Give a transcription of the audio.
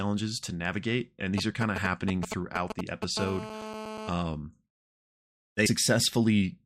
challenges to navigate and these are kind of happening throughout the episode um, they successfully